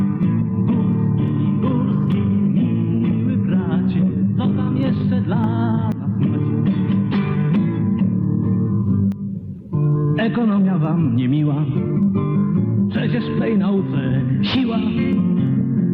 Górski, górski mi wypracie, co tam jeszcze dla nas macie? Ekonomia wam niemiła. miła Przecież w tej nauce siła,